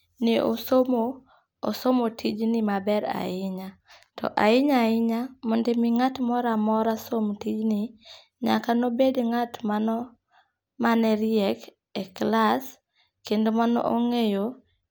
ne osomo osomo tijni maber ahinya, to ahinya hinya, mondo mi nga'to mora mora somo tijni, nyaka ne obed nga't mane riek e class kendo mane ongeyo